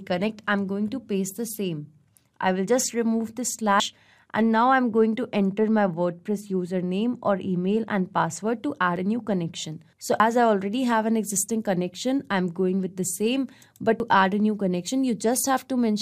Connect, I'm going to paste the same. I will just remove the slash and now I'm going to enter my WordPress username or email and password to add a new connection. So as I already have an existing connection, I'm going with the same. But to add a new connection, you just have to mention